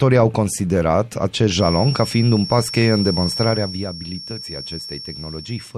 au considerat acest jalon ca fiind un pas cheie în demonstrarea viabilității acestei tehnologii fără